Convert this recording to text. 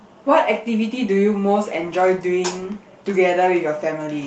what activity do you most enjoy doing together with your family